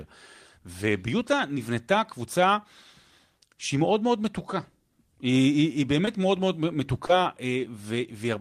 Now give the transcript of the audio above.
וביוטה נבנתה קבוצה שהיא מאוד מאוד מתוקה. היא, היא, היא באמת מאוד מאוד מתוקה, אה, ו, והיא הרבה